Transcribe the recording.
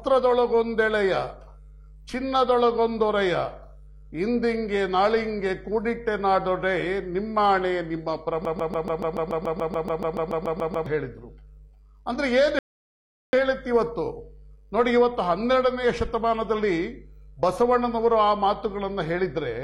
ವಸ್ತ್ರದೊಳಗೊಂದೆಳೆಯ ಚಿನ್ನದೊಳಗೊಂದೊರೆಯ ಇಂದಿಂಗೆ ನಾಳಿಂಗೆ ಕೂಡಿಟ್ಟೆ ನಾಡೊಡೆ ನಿಮ್ಮಾಣೆ ನಿಮ್ಮ ಹೇಳಿದರು ಅಂದರೆ ಏನು ಹೇಳುತ್ತೆ ಇವತ್ತು ನೋಡಿ ಇವತ್ತು ಹನ್ನೆರಡನೆಯ ಶತಮಾನದಲ್ಲಿ ಬಸವಣ್ಣನವರು ಆ ಮಾತುಗಳನ್ನು ಹೇಳಿದರೆ